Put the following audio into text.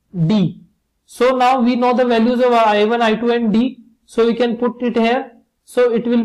d. So now we know the values of i1, i2 and d. So we can put it here so it will